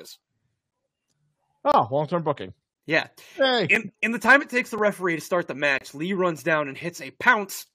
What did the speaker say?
Otis. Oh, long term booking. Yeah. Hey. In, in the time it takes the referee to start the match, Lee runs down and hits a pounce